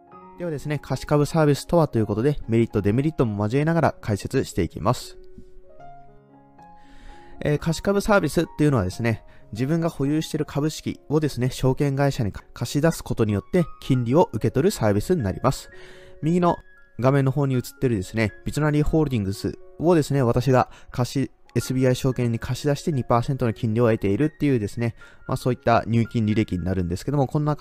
ではですね、貸し株サービスとはということで、メリット、デメリットも交えながら解説していきます。えー、貸し株サービスっていうのはですね、自分が保有している株式をですね、証券会社に貸し出すことによって金利を受け取るサービスになります。右の画面の方に映ってるですね、ビトナリーホールディングスをですね、私が貸し、SBI 証券に貸し出して2%の金利を得ているっていうですね、まあそういった入金履歴になるんですけども、こんな